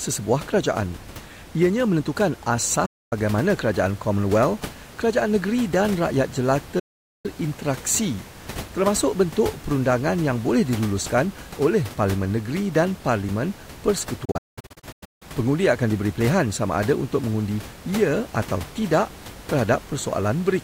sesebuah kerajaan. Ianya menentukan asas bagaimana kerajaan Commonwealth, kerajaan negeri dan rakyat jelata berinteraksi termasuk bentuk perundangan yang boleh diluluskan oleh Parlimen Negeri dan Parlimen Persekutuan pengundi akan diberi pilihan sama ada untuk mengundi ya atau tidak terhadap persoalan berikut.